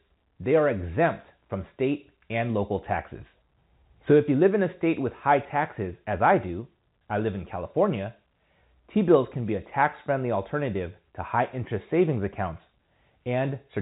they are exempt from state and local taxes. So if you live in a state with high taxes, as I do, I live in California, T bills can be a tax friendly alternative to high interest savings accounts and